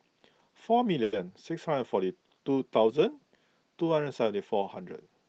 four million six five or forty two thousand two hundred and seventy four hundred